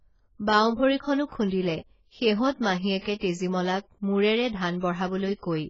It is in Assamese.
বাওঁভৰিখনো খুন্দিলে শেহত মাহীয়েকে তেজীমলাক মূৰেৰে ধান বঢ়াবলৈ কৈ